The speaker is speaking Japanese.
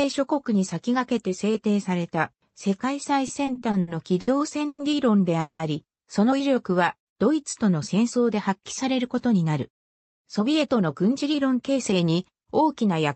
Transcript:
諸国に先駆けて制定された世界最先端の機動戦理論であり、その威力はドイツとの戦争で発揮されることになる。ソビエトの軍事理論形成に大きな役